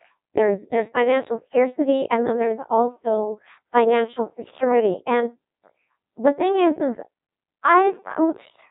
there's there's financial scarcity and then there's also financial security and the thing is is i've coached